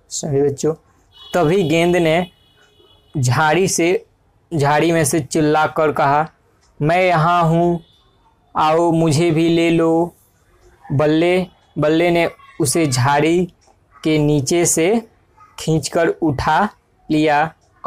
सभी बच्चों तभी गेंद ने झाड़ी से झाड़ी में से चिल्लाकर कहा मैं यहाँ हूँ आओ मुझे भी ले लो बल्ले बल्ले ने उसे झाड़ी के नीचे से खींचकर उठा लिया